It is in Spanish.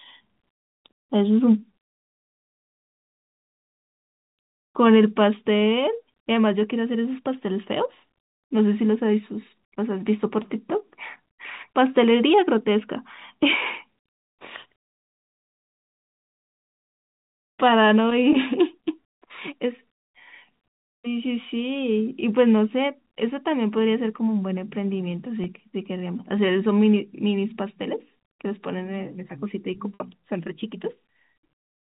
Eso es un... Con el pastel. Y además yo quiero hacer esos pasteles feos. No sé si los has visto, los has visto por TikTok. Pastelería grotesca. Para no ir. Es... Sí, sí, sí. Y pues no sé, eso también podría ser como un buen emprendimiento, así que si querríamos. Hacer esos mini, minis pasteles que los ponen en esa cosita y cupo. Son re chiquitos.